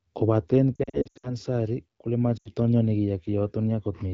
Kopataen koyesyo ansari kole mo chitanywan negiyai kiyoton yaa kot